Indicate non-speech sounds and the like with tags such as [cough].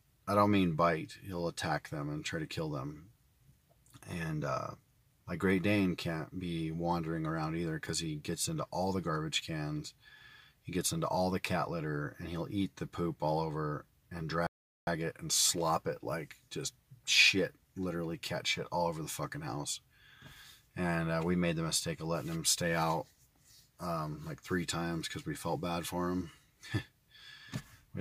I don't mean bite he'll attack them and try to kill them and uh, my Great Dane can't be wandering around either because he gets into all the garbage cans, he gets into all the cat litter, and he'll eat the poop all over and drag it and slop it like just shit, literally cat shit all over the fucking house. And uh, we made the mistake of letting him stay out um, like three times because we felt bad for him. [laughs] we